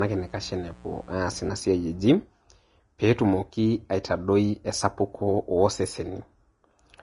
enaikash epuo aas ina siai e jiim pee etumoki aitadoi esapuko ooseseni